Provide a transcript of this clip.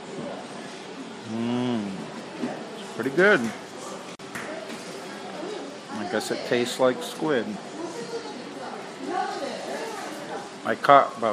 Mmm. It's pretty good guess it tastes like squid. I caught about